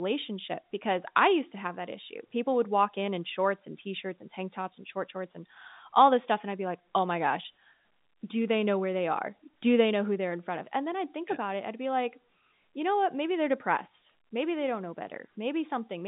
relationship because I used to have that issue. People would walk in in shorts and t-shirts and tank tops and short shorts and all this stuff and I'd be like, "Oh my gosh, do they know where they are? Do they know who they're in front of? And then I'd think yeah. about it. I'd be like, you know what? Maybe they're depressed. Maybe they don't know better. Maybe something,